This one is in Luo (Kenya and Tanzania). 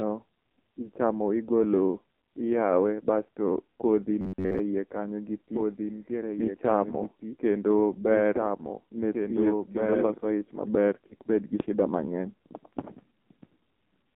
no ichamo , igolo iyawe basto kothi nitiere e hiye kanyo gi pi michamo kendo ber nitie kendo loso icha maber kik bed gi shida mange'ny